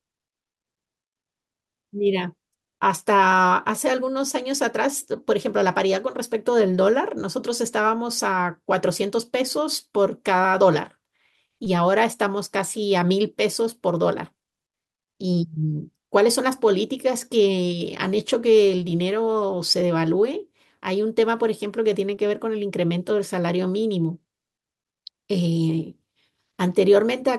Mira, hasta hace algunos años atrás, por ejemplo, la paridad con respecto del dólar, nosotros estábamos a 400 pesos por cada dólar y ahora estamos casi a 1000 pesos por dólar. ¿Y mm, cuáles son las políticas que han hecho que el dinero se devalúe? Hay un tema, por ejemplo, que tiene que ver con el incremento del salario mínimo. Eh, Anteriormente